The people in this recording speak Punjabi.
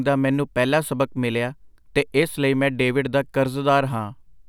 ਦਾ ਮੈਨੂੰ ਪਹਿਲਾ ਸਬਕ ਮਿਲਿਆ, ਤੇ ਇਸ ਲਈ ਮੈਂ ਡੇਵਿਡ ਦਾ ਕਰਜ਼ਦਾਰ ਹਾਂ.